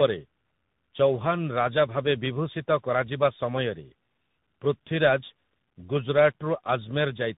ପରେ ଚୌହାନ୍‌ ରାଜା ଭାବେ ବିଭୂଷିତ କରାଯିବା ସମୟରେ ପୃଥ୍ୱୀରାଜ ଗୁଜରାଟରୁ ଆଜମେର